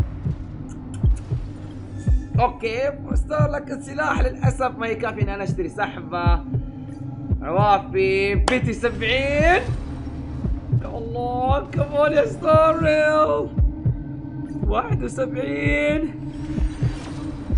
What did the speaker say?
اوكي صار لك السلاح للاسف ما يكافي اني انا اشتري سحبه عوافي بيتي 70 يا الله كمان يا ستار ريل 71